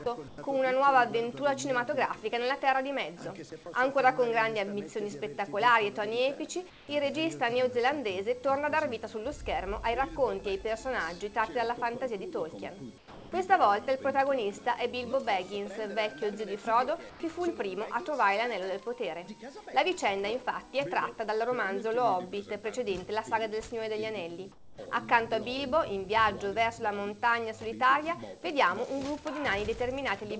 con una nuova avventura cinematografica nella Terra di Mezzo. Ancora con grandi ambizioni spettacolari e toni epici, il regista neozelandese torna a dar vita sullo schermo ai racconti e ai personaggi tratti dalla certo, fantasia di Tolkien. Questa volta il protagonista è Bilbo Baggins, vecchio zio di Frodo, che fu il primo a trovare l'anello del potere. La vicenda infatti è tratta dal romanzo Lo Hobbit, precedente la saga del Signore degli Anelli. Oh, Accanto a Bilbo, in viaggio verso la montagna solitaria, Boh. vediamo un gruppo di nani determinati a